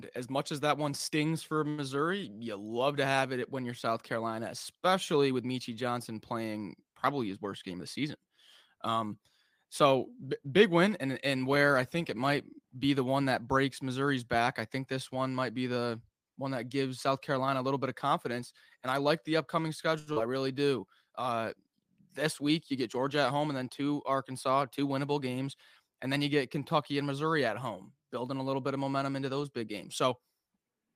as much as that one stings for Missouri, you love to have it when you're South Carolina, especially with Meechie Johnson playing probably his worst game of the season. Um, so b- big win, and and where I think it might be the one that breaks Missouri's back. I think this one might be the one that gives South Carolina a little bit of confidence. And I like the upcoming schedule. I really do. Uh, this week you get Georgia at home and then two Arkansas, two winnable games, and then you get Kentucky and Missouri at home, building a little bit of momentum into those big games. So